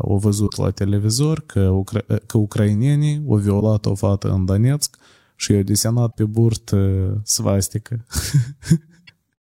au văzut la televizor că, ucra- că ucrainenii au violat o fată în Donetsk și i-au desenat pe burt svastică.